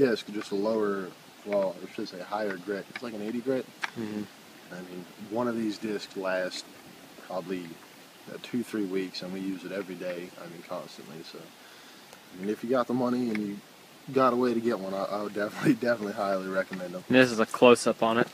disc, just a lower, well, I should say higher grit. It's like an 80 grit. Mm -hmm. I mean, one of these discs lasts probably uh, two, three weeks, and we use it every day. I mean, constantly. So, I mean, if you got the money and you got a way to get one, I, I would definitely, definitely, highly recommend them. And this is a close-up on it.